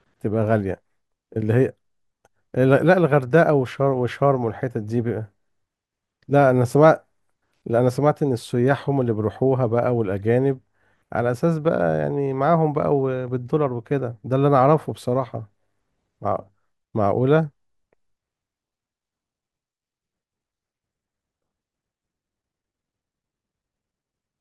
تبقى غالية اللي هي لا لا، الغردقة وشرم وشرم والحتت دي بقى لا انا سمعت لا انا سمعت ان السياح هم اللي بيروحوها بقى والاجانب على اساس بقى يعني معاهم بقى وبالدولار وكده ده اللي انا اعرفه بصراحة مع... معقولة